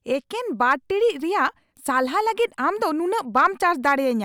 ᱮᱠᱮᱱ ᱒ ᱴᱤᱲᱤᱡ ᱨᱮᱭᱟᱜ ᱥᱟᱞᱦᱟ ᱞᱟᱹᱜᱤᱫ ᱟᱢ ᱫᱚ ᱱᱩᱱᱟᱹᱜ ᱵᱟᱢ ᱪᱟᱨᱡ ᱫᱟᱲᱮᱭᱟᱹᱧᱟ